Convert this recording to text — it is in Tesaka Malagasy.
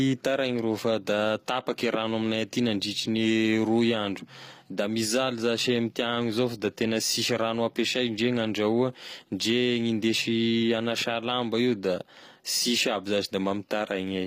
hitaraigna rô fa da tapaky e ragno amignay nandritrine roy andro da mizaly zash amign'tiagny zao fa da tegna sisy ragno ampiasay nge gn'andrahoy ndre gn'indesy hagnasa lamba io da sisy aby zash da mitaraigny iahy.